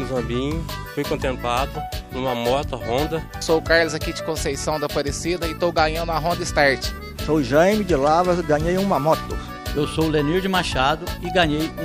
Muzambinho, fui contemplado numa moto Honda. Sou o Carlos aqui de Conceição da Aparecida e estou ganhando a Honda Start. Sou o Jaime de Lavras, ganhei uma moto. Eu sou o Lenir de Machado e ganhei